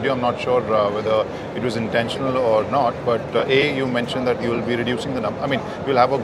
I'm not sure uh, whether it was intentional or not, but uh, A, you mentioned that you will be reducing the number, I mean, you'll have a